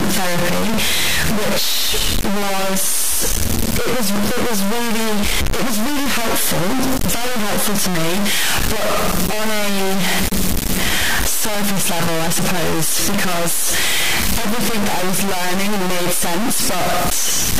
therapy, which was it was it was really it was really helpful, very helpful to me, but on a surface level, I suppose, because everything that I was learning made sense, but